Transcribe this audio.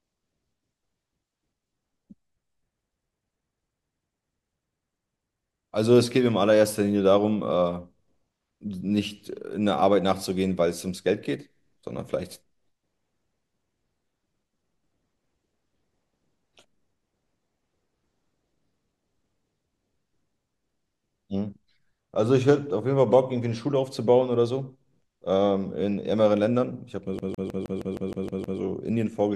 Also es geht mir in allererster Linie darum, äh, nicht in der Arbeit nachzugehen, weil es ums Geld geht, sondern vielleicht. Mhm. Also ich hätte auf jeden Fall Bock, irgendwie eine Schule aufzubauen oder so, ähm, in ärmeren Ländern. Ich habe mir so Indien